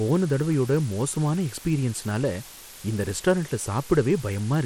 போன தடவையோட மோசமான எக்ஸ்பீரியன்ஸ்னால இந்த ரெஸ்டாரண்ட்ல சாப்பிடவே பயமா